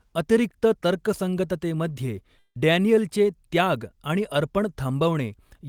अतिरिक्त तर्कसंगततेमध्ये डॅनियलचे 'त्याग आणि अर्पण थांबवणे'